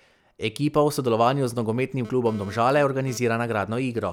Ekipa v sodelovanju z nogometnim klubom Domžale organizira nagradno igro.